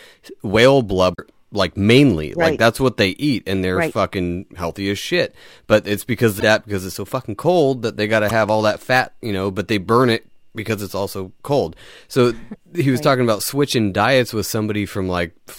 whale blubber like mainly right. like that's what they eat and they're right. fucking healthy as shit but it's because that because it's so fucking cold that they got to have all that fat you know but they burn it because it's also cold so he was talking about switching diets with somebody from like